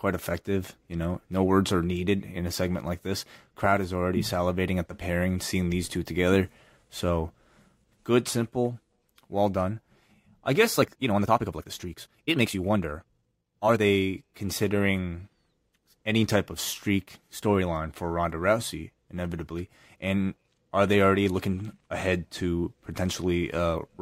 quite effective. You know, no words are needed in a segment like this. Crowd is already salivating at the pairing, seeing these two together. So good, simple, well done. I guess, like, you know, on the topic of like the streaks, it makes you wonder are they considering any type of streak storyline for Ronda Rousey, inevitably? And are they already looking ahead to potentially a uh,